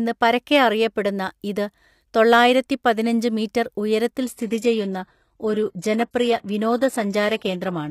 എന്ന് പരക്കെ അറിയപ്പെടുന്ന ഇത് തൊള്ളായിരത്തിപതിനഞ്ച് മീറ്റർ ഉയരത്തിൽ സ്ഥിതി ചെയ്യുന്ന ഒരു ജനപ്രിയ വിനോദസഞ്ചാര കേന്ദ്രമാണ്.